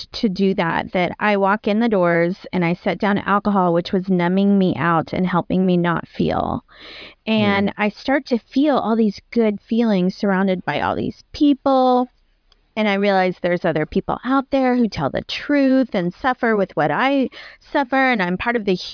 to do that that I walk in the doors and I set down alcohol, which was numbing me out and helping me not feel. Mm. And mm. I start to feel all these good feelings surrounded by all these people. And I realize there's other people out there who tell the truth and suffer with what I suffer. And I'm part of the